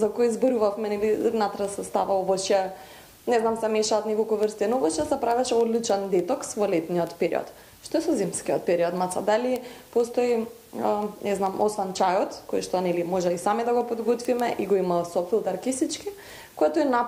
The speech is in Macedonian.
за кои зборувавме нели натра се става овошје Не знам, се мешаат неколку врсти овошје, се правеше одличен детокс во летниот период. Што е со зимскиот период, маца? Дали постои, не знам, освен чајот, кој што нели може и сами да го подготвиме и го има со филтар кисички, којто е